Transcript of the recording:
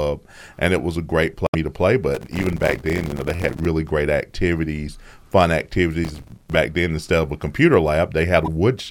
and it was a great place me to play. But even back then, you know, they had really great activities fun activities back then instead of a computer lab they had a wood